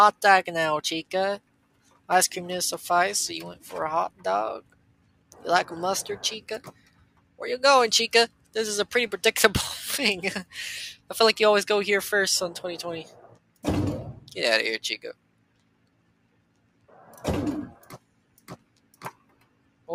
hot dog now, Chica? Ice cream didn't suffice, so you went for a hot dog? You like mustard, Chica? Where you going, Chica? This is a pretty predictable thing. I feel like you always go here first on 2020. Get out of here, Chica. What